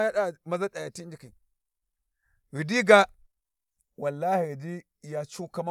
ya da maza dayati u'njikhi. Ghidi ga wallahi ghidi ya cu Kaman